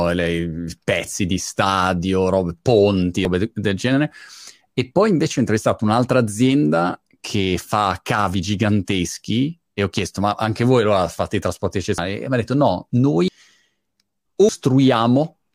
le, pezzi di stadio, robe, ponti, robe del genere. E poi invece ho intervistato un'altra azienda che fa cavi giganteschi e ho chiesto, ma anche voi allora fate i trasporti eccezionali? E mi ha detto, no, noi o costruiamo